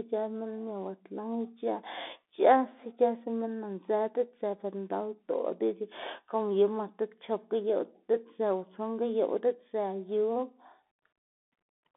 ic̲h̲ë minn miahuatlan ic̲h̲ë ic̲h̲ëse ic̲h̲ëse minn nanzë diꞌtsë per ndaldoꞌ diꞌdz yu como yu mase chop gayoꞌw diꞌtsë o tson gayoꞌw diꞌtsë yu.